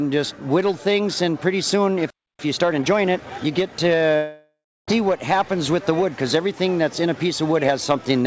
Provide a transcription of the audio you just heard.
just whittle things and pretty soon if you start enjoying it you get to see what happens with the wood because everything that's in a piece of wood has something